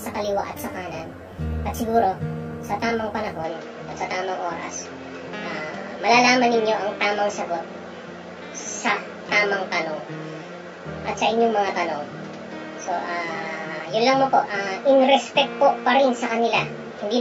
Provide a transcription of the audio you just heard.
sa kaliwa at sa kanan. At siguro, sa tamang panahon at sa tamang oras, uh, malalaman ninyo ang tamang sagot sa tamang tanong at sa inyong mga tanong. So, uh, yun lang mo po. Uh, in respect po pa rin sa kanila. Hindi